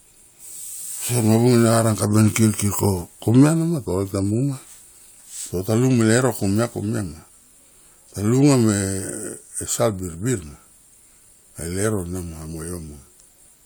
psie ne vi na ra ran kirkir ko komia nama torek tamung ma tota lung mo leuro komia, komia ma talu ngame sal birbir ma a leuro na ma amo yo ma,